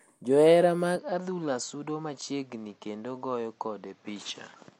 Johera mag adhula sudo machiegi kendo goyo kode picha.